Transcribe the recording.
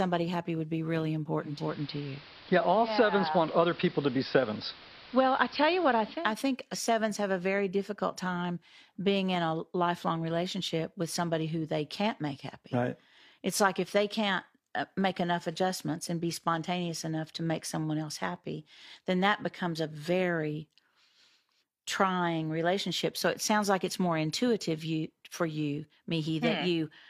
somebody happy would be really important to you yeah all yeah. sevens want other people to be sevens well i tell you what i think i think sevens have a very difficult time being in a lifelong relationship with somebody who they can't make happy right it's like if they can't uh, make enough adjustments and be spontaneous enough to make someone else happy then that becomes a very trying relationship. So it sounds like it's more intuitive you for you, Mihee, that hmm. you